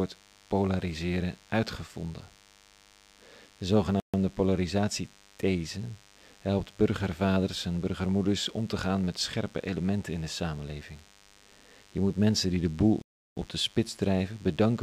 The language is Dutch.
woord polariseren uitgevonden. De zogenaamde polarisatiethese helpt burgervaders en burgermoeders om te gaan met scherpe elementen in de samenleving. Je moet mensen die de boel op de spits drijven bedanken